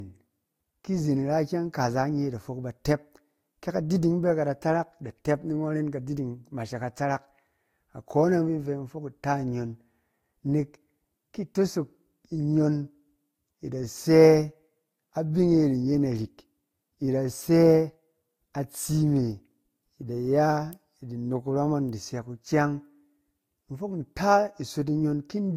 ki zen i ra ikyɛng kaza nye da fok ba tɛp. Ke kadiding bɛ ka da tarak da tɛp ni ngɔn ren kadiding ngmash na ka tɛrɛk. Akone yɔng fin in fɛ in fok nta inyon, nɛk ki itosok inyon, i da sɛ abing e i di nye narik, i da sɛ atsi me, i da ya i di nok kurɔm ngɔn, i di sɛ kukyang. In fok nta i sok ni nyon, ki in